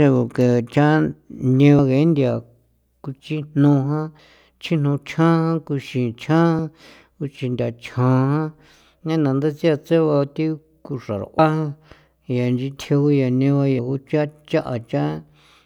ngu que cha ne ngee nthia kuchijnu jan, chijnu chjan jan, kuxichjan jan, kuchinthachjan jan, nea na nda tsea tse ba thi kuxraroajan yaa inchi thjio ngu ya ne ba ngucha'cha cha